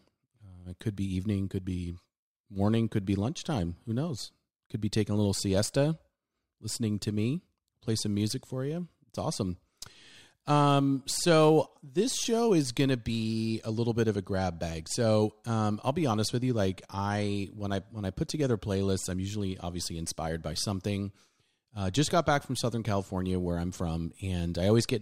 Uh, it could be evening, could be morning, could be lunchtime. Who knows? Could be taking a little siesta, listening to me, play some music for you. It's awesome. Um, so this show is gonna be a little bit of a grab bag. So um, I'll be honest with you, like I when I when I put together playlists, I'm usually obviously inspired by something. Uh, just got back from Southern California, where I'm from, and I always get